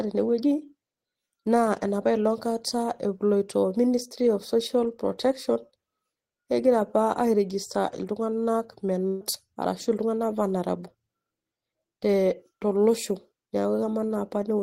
tenewueji, naa ena along' kata eloito Ministry of social protection, kegira opa airegista iltung'ana menat arashu iltung'ana apa neaku ena ewuo aaosh